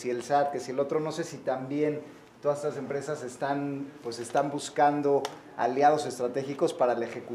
si el SAT, que si el otro, no sé si también todas estas empresas están, pues están buscando aliados estratégicos para la ejecución